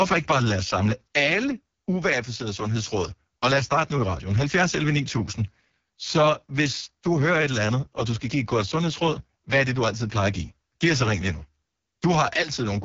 Hvorfor ikke bare lade os samle alle uverificeret sundhedsråd. Og lad os starte nu i radioen. 70 11 9000. Så hvis du hører et eller andet, og du skal give et godt sundhedsråd, hvad er det, du altid plejer at give? Giv os ring lige nu. Du har altid nogle